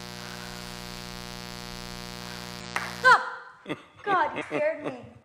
God, scared me.